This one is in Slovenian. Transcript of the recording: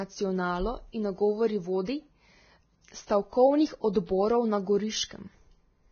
Internacionalo in nagovori vodij stavkovnih odborov na Goriškem.